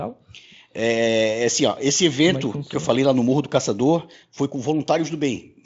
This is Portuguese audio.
tal? É, é assim, ó, esse evento é que, que eu falei lá no Morro do Caçador foi com voluntários do bem,